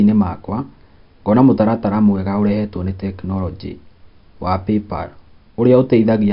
makwa, ngona mũtaratara mwega ũrehetwo nĩ tekinoronjĩ wa Paypal, ũrĩa ũteithagia